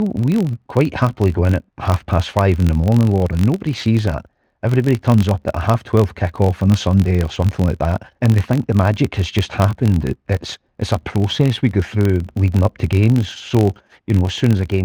we'll quite happily go in at half past five in the morning, Laura, and nobody sees that. Everybody turns up at a half 12 kick-off on a Sunday or something like that, and they think the magic has just happened. It, it's, it's a process we go through leading up to games. So, you know, as soon as a game